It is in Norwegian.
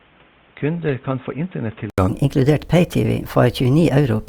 Kunder kan få internett-tilgang inkludert pay-tv for 29 euro